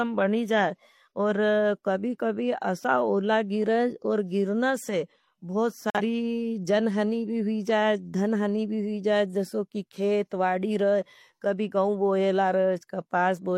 बनी जाएँ और कभी-कभी अशा ओला गिर और गिरना से बहुत सारी जन हनी भी हुई जाएँ। धन हनी भी हुई जाएँ जसो कि खेत, वाड़ी रह, कभी कौं बोयला रह, कपास